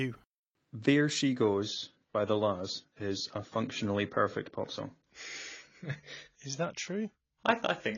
There She Goes by The La's is a functionally perfect pop song. is that true? I, th- I think